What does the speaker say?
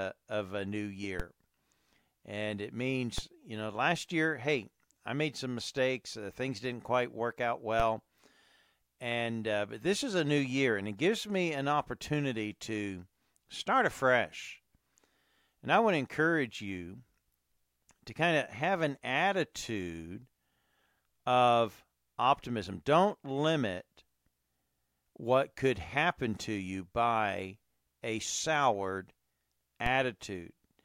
of a new year. And it means, you know, last year, hey, I made some mistakes. Uh, things didn't quite work out well. And uh, but this is a new year, and it gives me an opportunity to start afresh. And I want to encourage you to kind of have an attitude of optimism. Don't limit what could happen to you by a soured attitude.